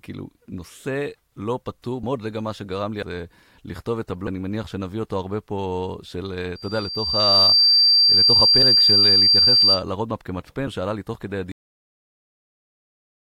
כאילו נושא לא פתור ברמות, זה גם מה שגרם לי אז אה, לכתוב את הבלוג, שאני מניח שנביא אותו הרבה פה, של, אה, אתה יודע, לתוך, ה, לתוך הפרק של אה, להתייחס ל, לרודמאפ כמצפן, שעלה לי תוך כדי הדיון